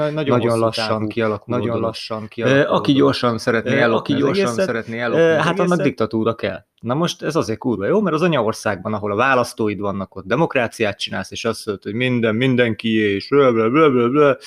egy nagyon hosszú távú, nagyon lassan kialakuló dolog. Aki gyorsan szeretné ellopni az egészet, hát annak diktatúra kell. Na most ez azért kurva jó, mert az anyaországban, ahol a választóid vannak, ott demokráciát csinálsz, és azt mondod, hogy minden, mindenki, és blablabla,